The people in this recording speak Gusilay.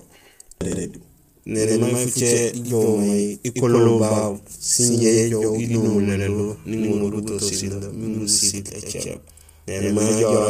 néni may fucé ijoow bo may ikolohul babu sinja ijoow inomul éliw miin iŋorul buto sindo miin gusiil écééb, éni may ajahora